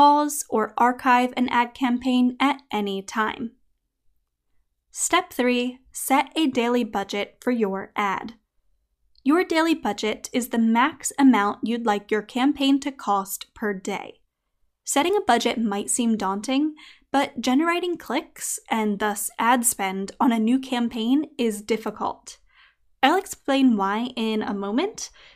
pause or archive an ad campaign at any time. Step 3 Set a daily budget for your ad. Your daily budget is the max amount you'd like your campaign to cost per day. Setting a budget might seem daunting, but generating clicks and thus ad spend on a new campaign is difficult. I'll explain why in a moment,